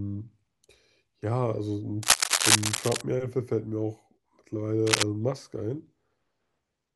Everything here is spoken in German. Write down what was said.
ja, also wenn Trump mir einfällt, fällt mir auch mittlerweile Elon Musk ein.